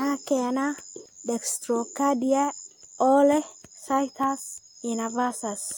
keena dextrocardia oo leh situs inversus?